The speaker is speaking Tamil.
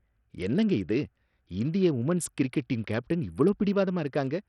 என்னங்க இது, இந்திய உமென்ஸ் கிரிக்கெட் டீம் கேப்டன் இவ்ளோ பிடிவாதமா இருக்காங்க,